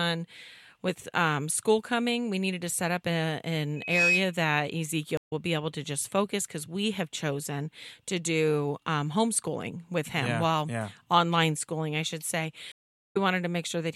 with um, school coming we needed to set up a, an area that ezekiel will be able to just focus because we have chosen to do um, homeschooling with him yeah, well yeah. online schooling i should say wanted to make sure that